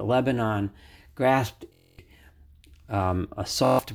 Lebanon, grasped um, a soft